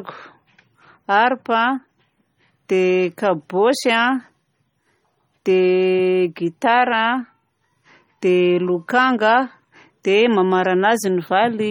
harpa dia kabôsy a, dia gitara, dia lokanga a, dia mamaragna azy ny valiha.